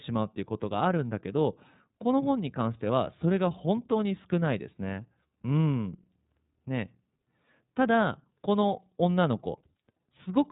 しまうっていうことがあるんだけどこの本に関してはそれが本当に少ないですね。うん、ねただこの女の子すご